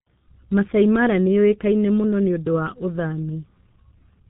Maasai Mara nĩ yũĩkaine mũno nĩ ũndũ wa ũthami.